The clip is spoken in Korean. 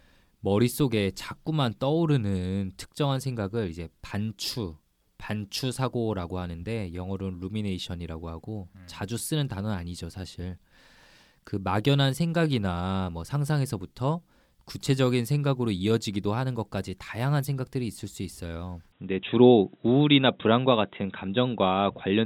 머릿속에 자꾸만 떠오르는 특정한 생각을 이제 반추, 반추 사고라고 하는데 영어로는 루미네이션이라고 하고 음. 자주 쓰는 단어는 아니죠, 사실. 그 막연한 생각이나 뭐 상상에서부터 구체적인 생각으로 이어지기도 하는 것까지 다양한 생각들이 있을 수 있어요. 근데 주로 우울이나 불안과 같은 감정과 관련돼